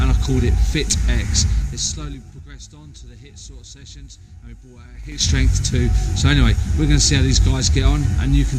and I called it Fit X. It's slowly progressed on to the HIIT sort of sessions and we brought our HIIT strength too. So anyway, we're going to see how these guys get on and you can